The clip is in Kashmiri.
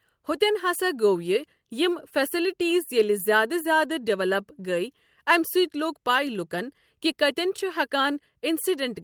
ہوٚتٮ۪ن ہسا گوٚو یہِ یِم فیٚسلٹیٖز ییٚلہِ زیادٕ زیادٕ ڈیولَپ گٔے امہِ سۭتۍ لوٚگ پَے لُکَن کہِ کَتٮ۪ن چھُ ہٮ۪کان اِنسِڈنٛٹ